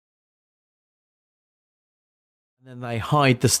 kids put paintings on stones, and then they hide the